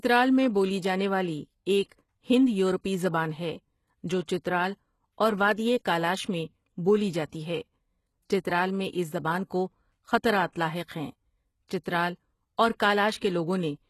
چترال میں بولی جانے والی ایک ہند یورپی زبان ہے جو چترال اور وادی کالاش میں بولی جاتی ہے چترال میں اس زبان کو خطرات لاحق ہیں چترال اور کالاش کے لوگوں نے